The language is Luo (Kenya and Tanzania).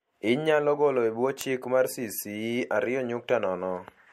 Inyalo gole e bwo chik mar CC 2.0.